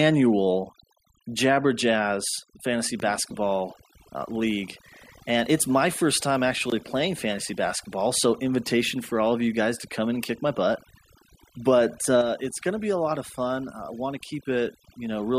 annual Jabber Jazz Fantasy Basketball uh, League. And it's my first time actually playing fantasy basketball. So, invitation for all of you guys to come in and kick my butt. But uh, it's going to be a lot of fun. I want to keep it, you know, really